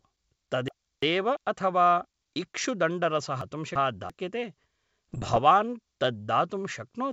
तदेव अथवा इक्षुदण्डरसः दातुं शक्यते, भवान् तद्दातुं शक्नोति